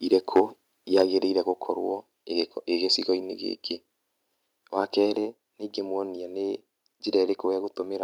irĩkũ, yagĩrĩirwo gũkorwo ĩĩ gĩcigo-inĩ gĩkĩ. Wa kerĩ, nĩ ingĩmuonia nĩ njíĩra irĩku egũtũmĩra